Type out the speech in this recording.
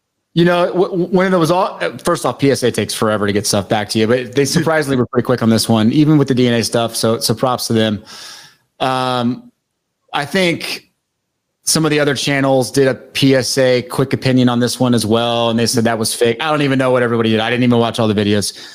You know, when it was all first off, PSA takes forever to get stuff back to you, but they surprisingly were pretty quick on this one, even with the DNA stuff. So, so props to them. Um, I think some of the other channels did a PSA quick opinion on this one as well, and they said that was fake. I don't even know what everybody did. I didn't even watch all the videos.